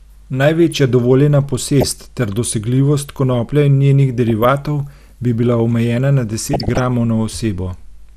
Največja dovoljena posest ter dosegljivost konoplje in njenih derivatov bi bila omejena na deset gramov na osebo.